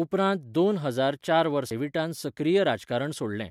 उपरांत दोन हजार चार वर्सा एसेव्हिटान सक्रीय राजकारण सोडलें.